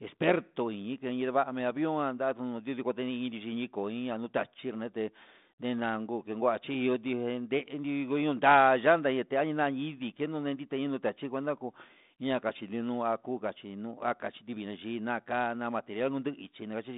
esperto yike nivami avión, adadun dike kute hí yiko iña nutate achirnete ndidanji kunita chí iho endegue, hingununda nanda inda hay nayidi keno nidita niño tachí cuenta koo ña'a kachi yinda nuu akuka chi nuu nguakachi china'a ka'a material ngunuichi nangayichi